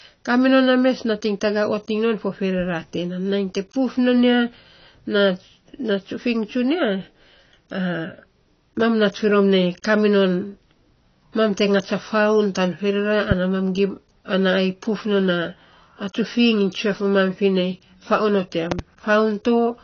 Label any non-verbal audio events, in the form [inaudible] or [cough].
Kaminon a mes nating tagaa ot iny non fo ferera tinan, nainy te puf non ya na na tsufiny tsunia [hesitation] mam nat firom nei kamino, mam te ngats e fau tan ferera ana mam gim, ana ai puf non nan a tsufiny iny tsue of mamam finei fa onot yam, fau to